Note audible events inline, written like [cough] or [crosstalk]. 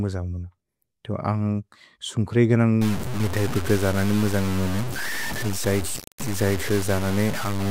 मुज्न्ग् म्न्। तु न्ग् सुन्क्रि गन्न्ग् मित्इपुर् कज र्नि मुज्न्ग् म्न्, ज्इ [hesitation] कज र्नि न्ग्